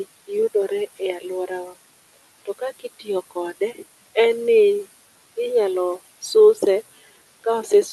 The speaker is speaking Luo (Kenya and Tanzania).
yudore a alworawa to kaka itiyo kode en ni inyalo suse, ka osesuse